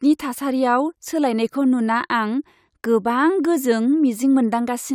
थासारियाव सोलायनायखौ नुना आं गोबां गोजों मिजिं मोनदांगासिनो